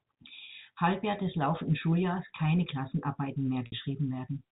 Halbjahr des laufenden Schuljahres keine Klassenarbeiten mehr geschrieben werden.